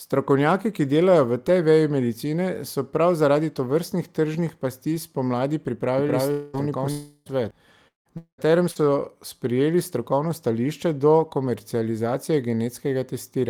Strokovnjaki, ki delajo v tej veji medicine, so prav zaradi tovrstnih tržnih pasti spomladi pripravili strokovni posvet, katerem so sprejeli strokovno stališče do komercializacije genetskega testiranja.